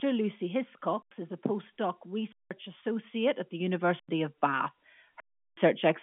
Lucy Hiscox is a postdoc research associate at the University of Bath. research